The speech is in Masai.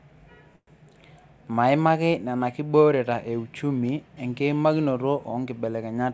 Maimaki nena kiboorta e uchumi enkiimakinoto oo nkibelekenyat